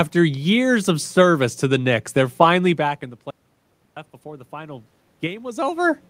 After years of service to the Knicks, they're finally back in the playoffs left before the final game was over?